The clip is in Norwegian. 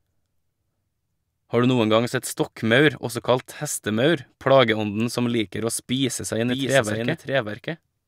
Har du noen gang sett stokkmaur, også kalt hestemaur, plageånden som liker å spise seg inn i treverket?